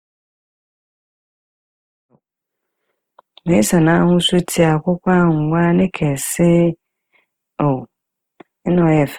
a dɛm nhyiren no ɔyɛ me fɛw. Mesi a n'ahosu tse akokɔangoa ne kɛse na a ɔyɛ